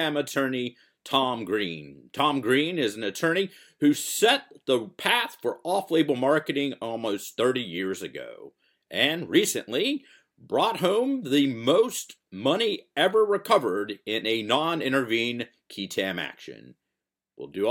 tam attorney Tom Greene. Tom Greene is an attorney who set the path for off label marketing almost 30 years ago and recently brought home the most money ever recovered in a non intervene qui tam action. We'll do